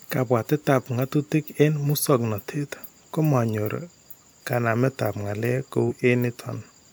Kabwatetab ngatutik en musoknotet komanyoor kanametab ngalek kou en niton"